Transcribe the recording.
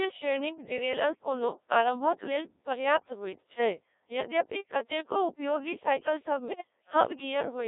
श्रेणीक डीरेलर कोनो आरम्भक लेल पर्याप्त होइत छै, यद्यपि कतेको उपयोगी साइकिलसबमे हब गियर